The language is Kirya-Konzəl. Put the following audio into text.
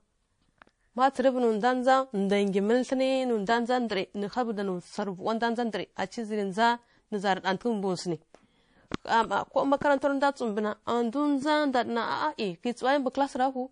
wa tsǝrǝvǝ nǝ nja nda gyi mǝl tlǝnǝ a nda nja nda vǝlima saobda nǝ swa ri vugha nda nja ndǝr ka baragha nǝ za ri ɗatǝvǝ mɓǝ suin a ndǝ kǝ tsu wayǝ mɓǝ class tǝrghǝw